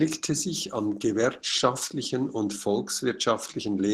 sich an gewerkschaftlichen und volkswirtschaftlichen